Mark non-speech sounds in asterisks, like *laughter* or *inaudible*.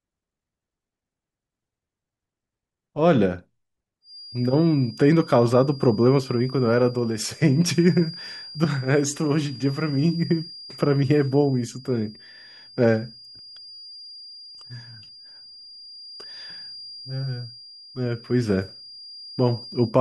Olha, não tendo causado problemas pra mim quando eu era adolescente, *laughs* do resto hoje em dia pra mim, *laughs* para mim é bom isso também. É. É, é, pois é. Bom, o